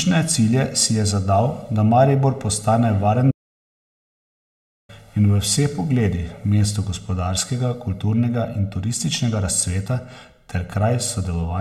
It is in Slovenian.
cilje si je zadal, da Maribor postane varen in v vseh pogledih, mesto gospodarskega, kulturnega in turističnega razcveta ter kraj sodelovanja